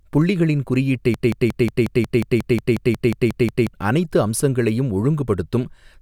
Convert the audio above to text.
புள்ளிகளின் குறியீட்டை அனைத்து அம்சங்களையும் ஒழுங்குபடுத்தும்